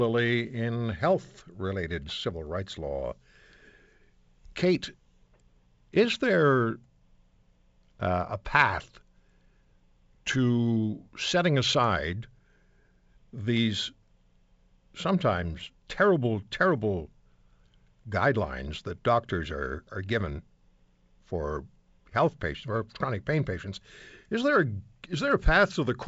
particularly in health related civil rights law. Kate, is there uh, a path to setting aside these sometimes terrible, terrible guidelines that doctors are, are given for health patients or chronic pain patients. Is there a, is there a path to the